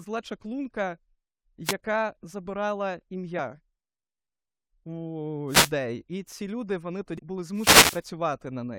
зла чаклунка, яка забирала ім'я у людей. І ці люди вони тоді були змушені працювати на